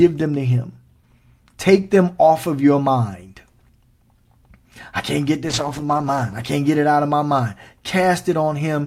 give them to him. Take them off of your mind. I can't get this off of my mind. I can't get it out of my mind. Cast it on him